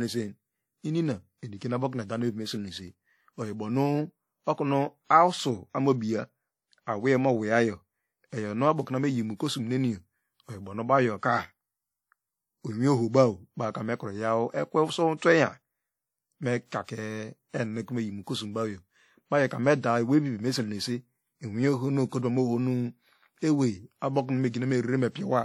eselenese inina enika abokunu edan eweyvivi meselenese oyo bo bonu okrunu asu an obiya awoye mowiyago ego nu abome yi mu uko suneniyo eyo bamu baw yoka inwi oho baw bawka mekru yaw ekwe s usow tewwnyqn mekake enu ekru me yi mu ikosimbayo baw yoka meda awey vivi meselenese inwi ohonu ekotumano ohonu ewey abo kunu megin rere mepiuwa